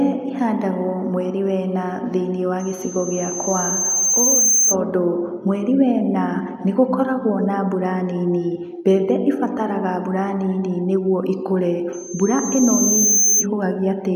ihandagwo mweri wena thĩiniĩ wagĩcigo gĩakwa, ũũ nĩ tondũ mweri wena nĩ gũkoragwo na mbura nini, mbembe ibataraga mbura nini nĩguo ikũre. Mbura ĩno nini nĩ ihũgagia